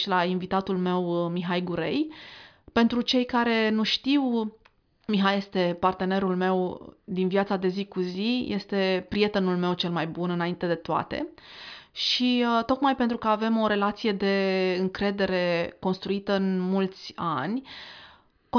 și la invitatul meu, uh, Mihai Gurei. Pentru cei care nu știu, Mihai este partenerul meu din viața de zi cu zi, este prietenul meu cel mai bun înainte de toate. Și uh, tocmai pentru că avem o relație de încredere construită în mulți ani, uh,